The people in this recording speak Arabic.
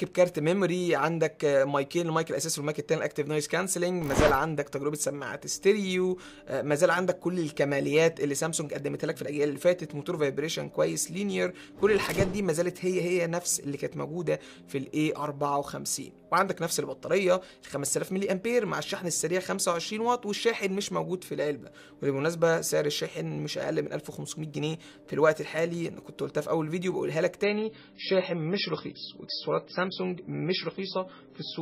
كارت ميموري عندك مايكين المايك الاساسي والمايك الثاني الاكتيف نويز كانسلنج ما زال عندك تجربه سماعات ستيريو آه، ما زال عندك كل الكماليات اللي سامسونج قدمتها لك في الاجيال اللي فاتت موتور فايبريشن كويس لينير كل الحاجات دي ما زالت هي هي نفس اللي كانت موجوده في الاي 54 وعندك نفس البطاريه 5000 ملي امبير مع الشحن السريع 25 واط والشاحن مش موجود في العلبه وبالمناسبه سعر الشاحن مش اقل من 1500 جنيه في الوقت الحالي انا كنت قلتها في اول فيديو بقول هقولها لك تاني شاحن مش رخيص واكسسوارات سامسونج مش رخيصه في السوق